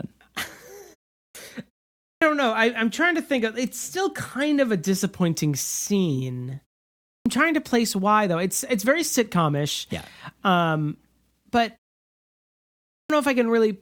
don't know. I, am trying to think. Of, it's still kind of a disappointing scene. trying to place why though. It's it's very sitcomish. Yeah. Um, but know if I can really